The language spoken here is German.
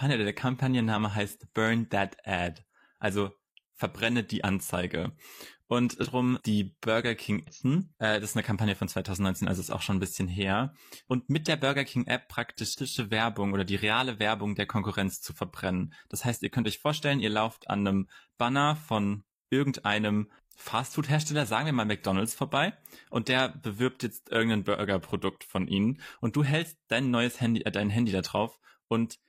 der Kampagnenname heißt Burn That Ad. Also verbrenne die Anzeige. Und darum, die Burger King nutzen. Äh, das ist eine Kampagne von 2019, also ist auch schon ein bisschen her. Und mit der Burger King App praktisch haptische Werbung oder die reale Werbung der Konkurrenz zu verbrennen. Das heißt, ihr könnt euch vorstellen, ihr lauft an einem Banner von irgendeinem Fastfood-Hersteller, sagen wir mal McDonald's vorbei und der bewirbt jetzt irgendein Burger-Produkt von ihnen und du hältst dein neues Handy, äh, dein Handy da drauf und